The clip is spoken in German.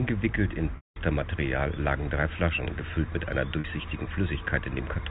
Eingewickelt in Polstermaterial lagen drei Flaschen, gefüllt mit einer durchsichtigen Flüssigkeit, in dem Karton.